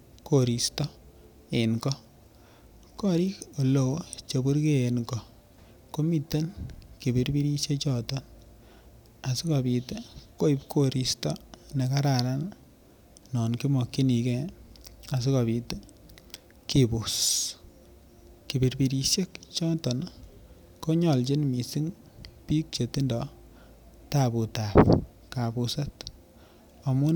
koristo en goo korik oleo Che burgeeen go komiten kipirpirsiek choton asikobit koib koristo nekaran non ki mokyinigei asikobit kibus kipirpirsiek choton konyolchin mising bik Che tindoi taputab kabuset amun